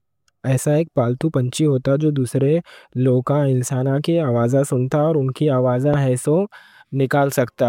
ایسا ایک پالتو پنچی رہتا جو دوسرے لوگاں، انساناں کی آوازاں سنتا اور ان کی آوازاں ایسو نکال سکتا۔